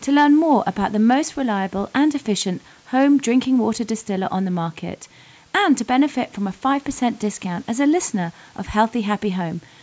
to learn more about the most reliable and efficient home drinking water distiller on the market and to benefit from a 5% discount as a listener of Healthy Happy Home